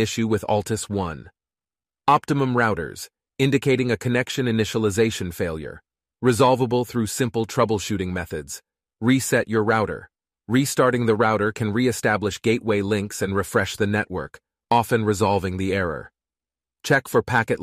issue with Altice One. Optimum routers, indicating a connection initialization failure, resolvable through simple troubleshooting methods. Reset your router. Restarting the router can reestablish gateway links and refresh the network, often resolving the error. Check for packet